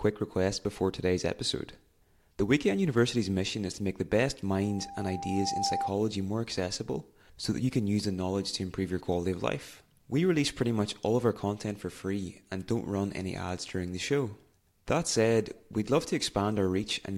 quick request before today's episode. The Weekend University's mission is to make the best minds and ideas in psychology more accessible so that you can use the knowledge to improve your quality of life. We release pretty much all of our content for free and don't run any ads during the show. That said, we'd love to expand our reach and